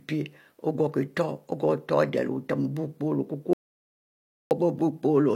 ogur otor ade leh